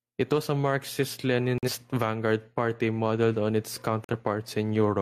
It was a Marxist-Leninist vanguard party modeled on its counterparts in Europe.